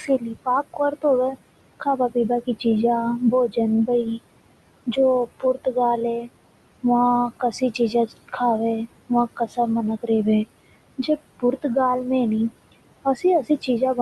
शैली को अर्थ भोजन से होवे है। खाना पीना की चीजा पाक को मतलब है। पुर्तगाल में लोग ऐसी ऐसी चीज